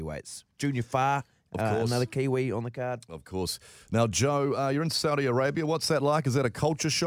heavyweights. Junior Fa. Uh, another Kiwi on the card. Of course. Now, Joe, uh, you're in Saudi Arabia. What's that like? Is that a culture